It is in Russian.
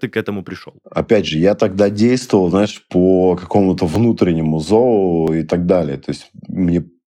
ты к этому пришел? Опять же, я тогда действовал, знаешь, по какому-то внутреннему зову и так далее. То есть мне